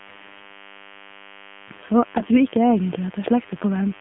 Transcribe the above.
Så jeg tror ikke egentlig at jeg slekter på dem.